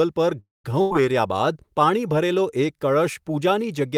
પર ઘઉં વેર્યા બાદ, પાણી ભરેલો એક કળશ પૂજાની